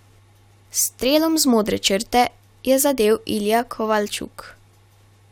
S strelom z modre črte je zadel Ilija Kovalčuk.